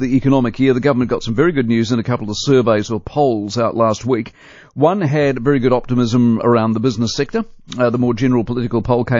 the economic year. The government got some very good news in a couple of surveys or polls out last week. One had very good optimism around the business sector. Uh, the more general political poll came